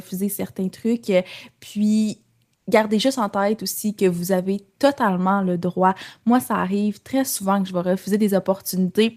refuser certains trucs. Puis gardez juste en tête aussi que vous avez totalement le droit. Moi, ça arrive très souvent que je vais refuser des opportunités